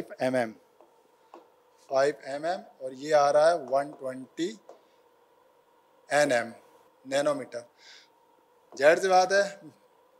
M M five M M और ये आ रहा है one twenty N M nanometre जेड से बात है